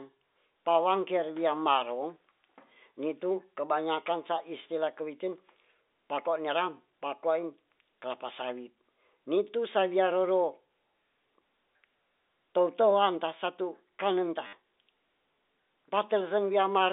pawangke wiramaro nitu kebanyakan saistila kuwiten pakonyeram pakoeng kelapa sawit nitusawiaroro totoang tasatu kanenta batelzen wimarunti